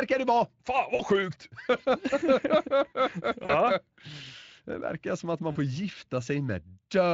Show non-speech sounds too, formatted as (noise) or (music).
verkar det vara. Fan vad sjukt! (laughs) ja. Det verkar som att man får gifta sig med